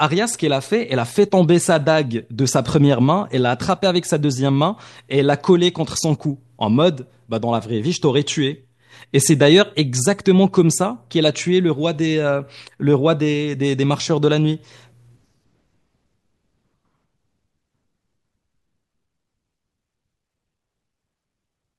Arya, ce qu'elle a fait, elle a fait tomber sa dague de sa première main, elle l'a attrapée avec sa deuxième main et elle l'a collée contre son cou. En mode, bah, dans la vraie vie, je t'aurais tué. Et c'est d'ailleurs exactement comme ça qu'elle a tué le roi des, euh, le roi des, des, des marcheurs de la nuit.